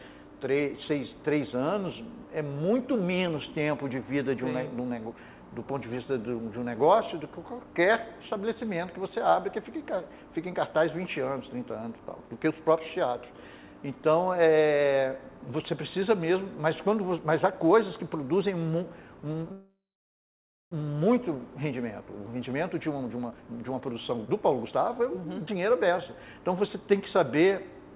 três, seis, três anos, é muito menos tempo de vida de um, de um negócio do ponto de vista de um negócio, do que qualquer estabelecimento que você abre, que fica em, fica em cartaz 20 anos, 30 anos, tal, do que os próprios teatros. Então, é, você precisa mesmo, mas, quando, mas há coisas que produzem mu, um, muito rendimento. O rendimento de, uma de, uma, de uma produção do Paulo Gustavo é o uhum. dinheiro aberto. Então, você tem que saber